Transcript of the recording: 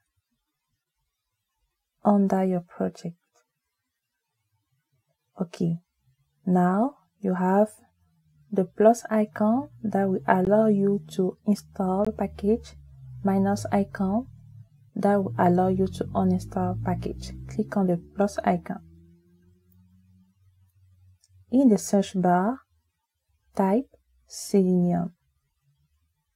under your project. Okay, now you have the plus icon that will allow you to install package, minus icon that will allow you to uninstall package. Click on the plus icon in the search bar, type selenium.